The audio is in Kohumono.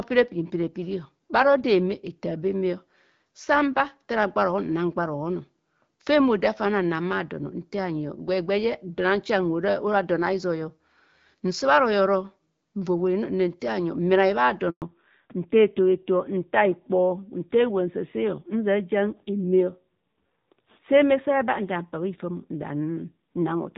piri apiri mpiri a piri o bharo deheme, nthaa be mme o. Samba thee ara aaba rohon nra mgha rohon o fen bha aoda fa nathanang bhadono nte a bhanyi, egbe jene don a nahang hora, ora don a hizoi o. Nse bha royor o nva oworino nrantee bhanyi mminai bha don o. Nntaa eto- oho- eto, ntang ikpor, nta ewua nse ase, nzia ejiang e mme o. Sa eme, so eme eba, nda mpa bhani fam danang